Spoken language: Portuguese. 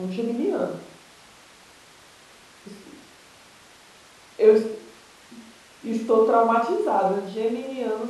geminiano, Est- eu est- estou traumatizado, geminianos